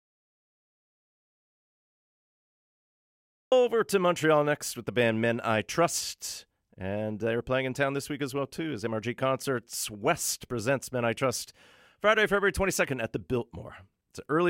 Over to Montreal next with the band Men I Trust. And they're playing in town this week as well, too, as MRG Concerts West presents Men I Trust Friday, February 22nd at the Biltmore. It's an early